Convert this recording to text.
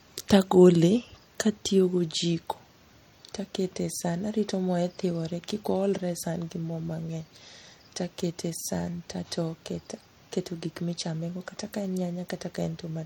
togole katiyo gojiko taketo e san. Arito moye thiwore kik o olre e san gi mo mang'eny. Takete e san, tatoke take taketo gik michame go kata ka en nyanya kata ka en tomato